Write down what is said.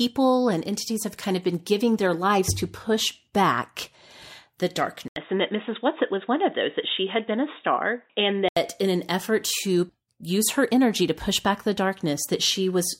people and entities have kind of been giving their lives to push back the darkness and that Mrs. Whatsit was one of those that she had been a star and that in an effort to use her energy to push back the darkness that she was